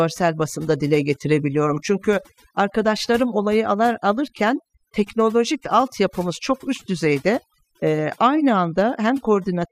görsel basında dile getirebiliyorum. Çünkü arkadaşlarım olayı alar, alırken teknolojik altyapımız çok üst düzeyde. E, aynı anda hem koordinatörün